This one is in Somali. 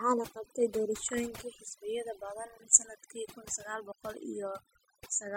la qabtay doorashooyinkii xisbiyada badan sannadkii kun iyo sagaal boqol iyo laba iyo